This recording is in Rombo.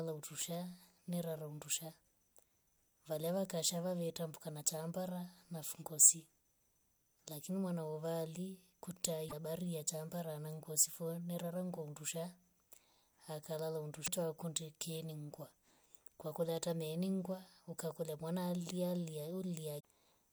undusha. nerara undusha valewaka kashava veita mkanachambara na fungosie lakini mnwana wa uvali kutya habari ya chambara na nangwosifoni nerara hundungusha. akalala undusha kindokchya wakundi kieningwa kwakula atamieningwua ukakula mwana alilia liagi